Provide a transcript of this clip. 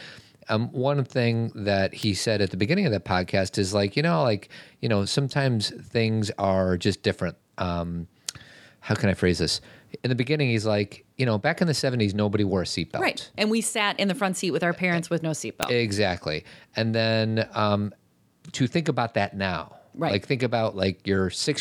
um, one thing that he said at the beginning of that podcast is like, you know, like, you know, sometimes things are just different. Um, how can I phrase this? In the beginning, he's like, you know, back in the 70s, nobody wore a seatbelt. Right. And we sat in the front seat with our parents with no seatbelt. Exactly. And then um, to think about that now. Right. Like, think about like your six